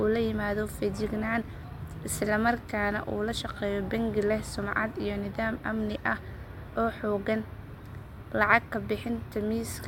uu la yimaado feejignaan isla markaana uu la shaqeeyo bangi leh sumcad iyo nidaam amni oo xooggan, lacag ka bixinta miiska